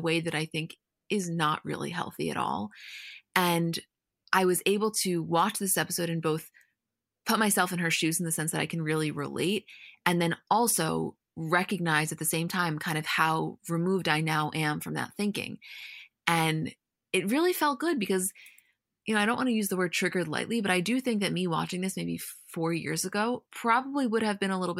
way that I think is not really healthy at all. And I was able to watch this episode and both put myself in her shoes in the sense that I can really relate and then also recognize at the same time kind of how removed I now am from that thinking. And it really felt good because, you know, I don't want to use the word triggered lightly, but I do think that me watching this maybe four years ago probably would have been a little